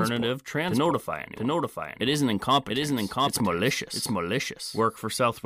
alternative transport to notify anyone. It isn't incompetence, it's malicious.